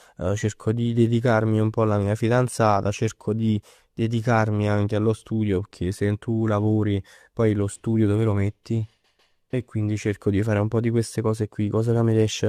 cerco di dedicarmi un pò alla mia fidanzata. Cerco di dedicarmi un pò allo studio. Pecchè se tu lavori, lo studio dove lo metti? E quindi cerco di fare un pò di fare queste cose qui, cos che m' riesce